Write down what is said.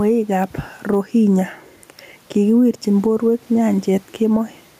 Mweikab Rohingya:kikiwirjin borwek nyanjet kemoi.